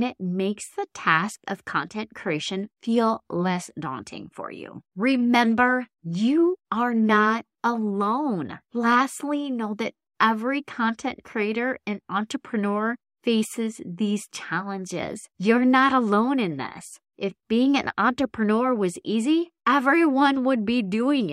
it makes the task of content creation feel less daunting for you. Remember, you are not alone. Lastly, know that every content creator and entrepreneur faces these challenges. You're not alone in this. If being an entrepreneur was easy, everyone would be doing